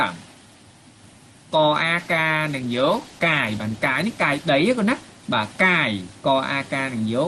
ដើមកអាកានឹងយកកាយបានកាយនេះកាយដីគាត់ណាបាទកាយកអាកានឹងយក